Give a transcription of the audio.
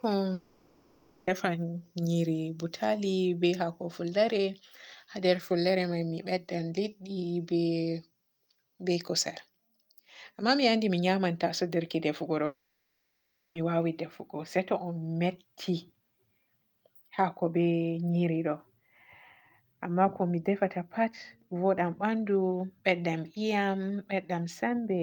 alikum, defan nyiri butali be haako fullere. Ha nder fullere man mi beddan liddi be-be kusel, Amma mi anndi mi nyaman taso nderke defugo ɗo, mi waawi defugo, se to on metti haako be nyiri ɗo. Amma ko mi defata pat vodan bandu, beddan eeyam, beddan semba.